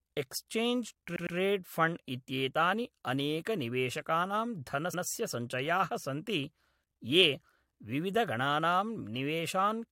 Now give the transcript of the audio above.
exchange trade fund इत्येतानि अनेकनिवेशकानां धनस्य सञ्चयाः सन्ति ये विविधगणनां निवेशान्